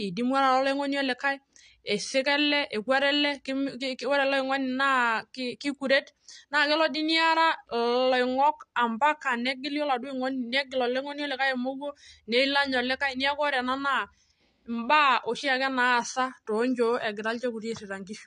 idimua taata oloing'oni olikae, isika ele, ekuata ele, ore ele oing'oni na kaikuret, nakelo neera loingok mpaka negili oloingoni olikae emomuo neilany olikae kundakishu neeku imbaa kuna naasa etii ilchekuti